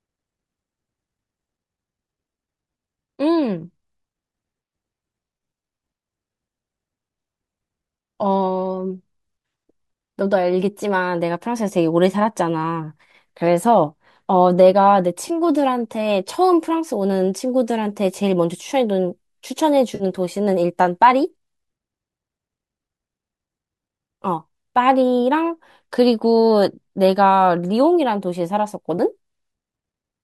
응. 어, 너도 알겠지만 내가 프랑스에서 되게 오래 살았잖아. 그래서 어, 내가 내 친구들한테 처음 프랑스 오는 친구들한테 제일 먼저 추천해 주는 추천해 주는 도시는 일단 파리? 어, 파리랑 그리고 내가 리옹이란 도시에 살았었거든.